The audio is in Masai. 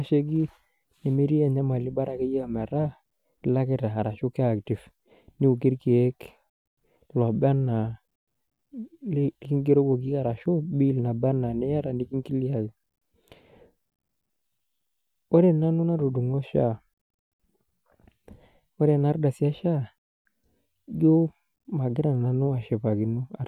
kitasheki nemetii enyamali bora akeyie ometaa ilakita arashu ke active. Niokie irkeek lobaenaa likigerokoki arashu bill naba anaa eniata niki kiliaki . Ore nanu natudungo SHA ore ena ena ardasi eh SHA ijo magira nanu ashipakino